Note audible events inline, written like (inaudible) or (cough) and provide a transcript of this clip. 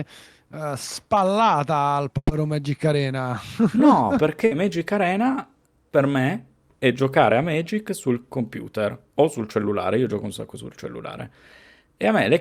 uh, spallata al povero Magic Arena. (laughs) no, perché Magic Arena per me è giocare a Magic sul computer o sul cellulare. Io gioco un sacco sul cellulare. E a me le